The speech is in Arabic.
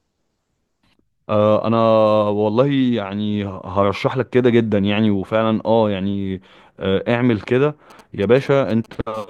آه، انا والله يعني هرشح لك كده جدا يعني وفعلا اه يعني آه، اعمل كده يا باشا انت